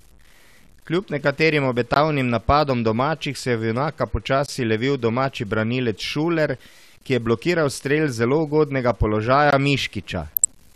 Kljub nekaterim obetavnim napadom domačih se je v junaka počasi levil domači branilec Šuler, ki je blokiral strel iz zelo ugodnega položaja Miškića.